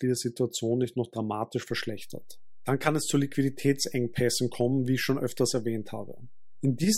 Situation nicht noch dramatisch verschlechtert. Dann kann es zu Liquiditätsengpässen kommen, wie ich schon öfters erwähnt habe. In diesen